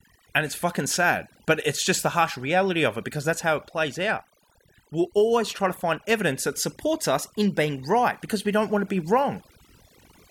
And it's fucking sad, but it's just the harsh reality of it because that's how it plays out. We'll always try to find evidence that supports us in being right because we don't want to be wrong.